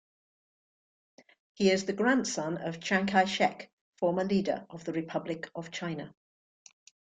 He is the grandson of Chiang Kai-shek, former leader of the Republic of China.